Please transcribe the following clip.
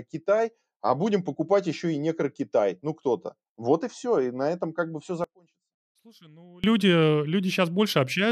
Китай – а будем покупать еще и некро-Китай, ну кто-то. Вот и все, и на этом как бы все закончится. Слушай, ну люди, люди сейчас больше общаются,